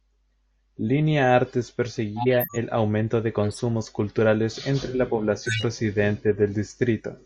Línea Artes perseguía el aumento de consumos culturales entre la población residente del distrito.